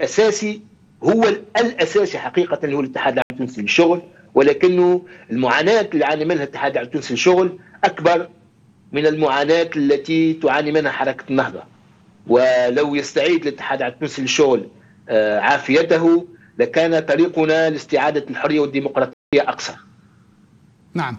اساسي هو الاساسي حقيقه اللي هو الاتحاد العام التونسي للشغل ولكنه المعاناه اللي يعاني منها الاتحاد العام التونسي للشغل اكبر من المعاناه التي تعاني منها حركه النهضه ولو يستعيد الاتحاد العام التونسي للشغل آه، عافيته لكان طريقنا لاستعادة الحرية والديمقراطية أقصر نعم